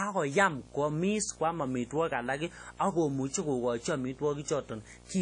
kakoyam kwamis, kwam amitwogik alak ii ak komuche kogachi amitwogichoto